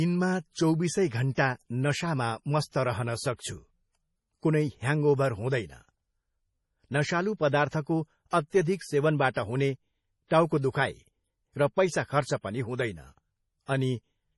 दिनमा चौबिसै घन्टा नशामा मस्त रहन सक्छु, कुनै ह्याङ्ओभर हुँदैन। नशालु पदार्थको अत्यधिक सेवनबाट हुने टाउको दुखाइ र पैसा खर्च पनि हुँदैन अनि